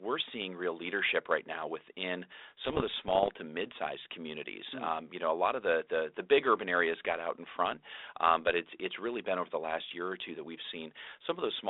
we're seeing real leadership right now within some of the small to mid-sized communities. Mm. Um, you know, a lot of the, the, the big urban areas got out in front, um, but it's it's really been over the last year or two that we've seen some of those smaller